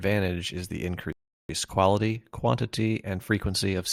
advantage is the increased quality, quantity and frequency of